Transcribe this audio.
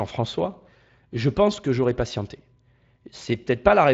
Jean-François, je pense que j'aurais patienté. C'est peut-être pas la